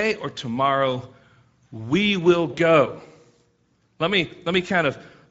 or tomorrow, we will go. Let me, let me kind of